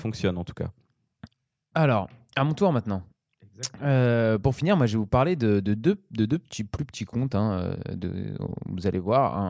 fonctionne en tout cas. Alors, à mon tour maintenant. Euh, pour finir, moi, je vais vous parler de, deux, petits, plus petits comptes. Hein, euh, de, vous allez voir,